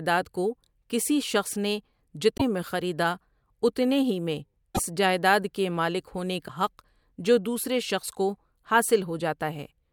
جائداد کوکسی شخص نے جتنے میں خریدا اُتنے ہی میں اس جائیداد کے مالک ہونے کاحق جودوسرے شخص کوحاصل ہو جاتا ہے